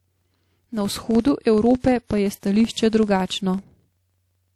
Na vzhodu Evrope pa je stališče drugačno.